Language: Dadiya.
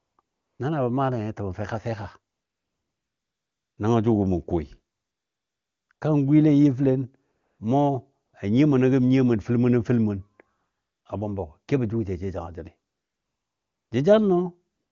na na bə maalɛ nyi təmɔ fɛka fɛka, nəngɔ jʊgɔ mən koi kan gwilɛ nyi fəlen, mɔ a nyiyo munɔ gəm nyiyo mʊn fəl munɔ n fəl mun, a bʊmbɔ kebo jʊ ja jou jangajele. Jəjaləno